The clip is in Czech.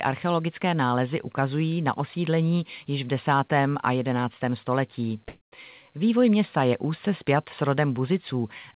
archeologické nálezy ukazují na osídlení již v 10. a 11. století. Vývoj města je úzce spjat s rodem Buziců,